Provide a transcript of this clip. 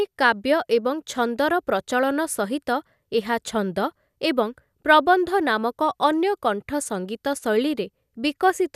କାବ୍ୟ ଏବଂ ଛନ୍ଦର ପ୍ରଚଳନ ସହିତ ଏହା ଛନ୍ଦ ଏବଂ ପ୍ରବନ୍ଧ ନାମକ ଅନ୍ୟ କଣ୍ଠସଙ୍ଗୀତ ଶୈଳୀରେ ବିକଶିତ